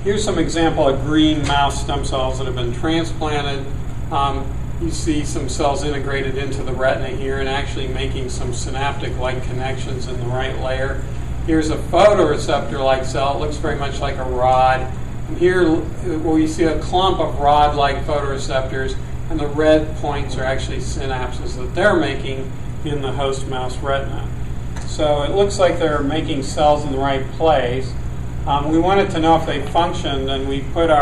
Here's some example of green mouse stem cells that have been transplanted. Um, you see some cells integrated into the retina here and actually making some synaptic-like connections in the right layer. Here's a photoreceptor-like cell. It looks very much like a rod here, where you see a clump of rod-like photoreceptors, and the red points are actually synapses that they're making in the host mouse retina. So it looks like they're making cells in the right place. Um, we wanted to know if they functioned, and we put